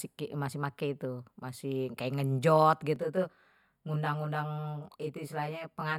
itu masih make itu kayak ngenjot gitu tuh ngundang ngundang itu istilahnya